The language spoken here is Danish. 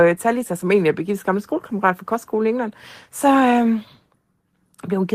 Talita, som egentlig er Birgittes gamle skolekammerat fra kostskole i England, så uh, bliver hun